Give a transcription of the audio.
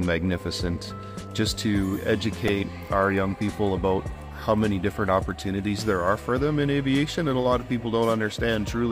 magnificent. Just to educate our young people about how many different opportunities there are for them in aviation, and a lot of people don't understand truly